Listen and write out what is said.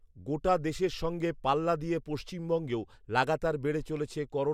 গোটা দেশের সঙ্গে পাল্লা দিয়ে পশ্চিমবঙ্গেও লাগাতার বেড়ে চলেছে করোনা